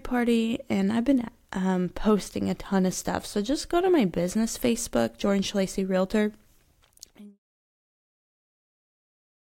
party, and I've been um, posting a ton of stuff. So just go to my business Facebook, Jordan Shalacy Realtor, and you will see a ton